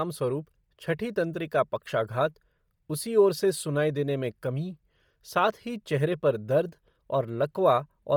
परिणामस्वरूप छठीं तंत्रिका पक्षाघात, उसी ओर से सुनाई देने में कमी, साथ ही चेहरे पर दर्द और लकवा और